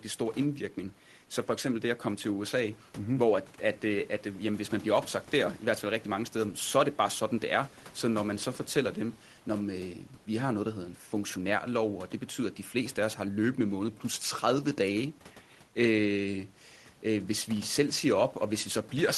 rigtig stor indvirkning. Så for eksempel det at komme til USA, mm-hmm. hvor at, at, øh, at, at øh, jamen, hvis man bliver opsagt der, i hvert fald rigtig mange steder, så er det bare sådan, det er. Så når man så fortæller dem, når man, øh, vi har noget, der hedder en funktionærlov, og det betyder, at de fleste af os har løbende måned plus 30 dage, øh, øh, hvis vi selv siger op, og hvis vi så bliver